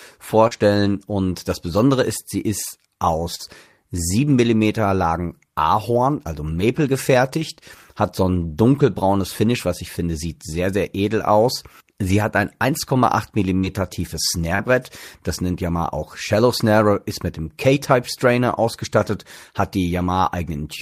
vorstellen und das Besondere ist, sie ist aus 7 mm Lagen Ahorn, also Maple gefertigt, hat so ein dunkelbraunes Finish, was ich finde sieht sehr, sehr edel aus Sie hat ein 1,8 mm tiefes Snarebrett, das nennt Yamaha auch Shallow Snare, ist mit dem K-Type Strainer ausgestattet, hat die Yamaha eigenen